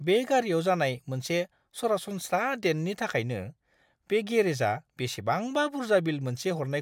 बे गारिआव जानाय मोनसे सरासनस्रा डेन्टनि थाखायनो बे गेरेजा बेसेबांबा बुर्जा बिल मोनसे हरनायखौ